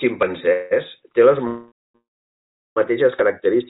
ximpanzés té les mateixes característiques